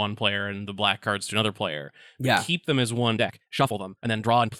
one player and the black cards to another player. Yeah. Keep them as one deck, shuffle them, and then draw and play